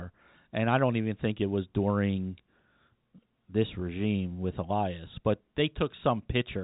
and I don't even think it was during this regime with Elias, but they took some pitcher